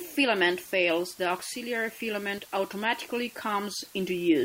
filament fails, the auxiliary filament automatically comes into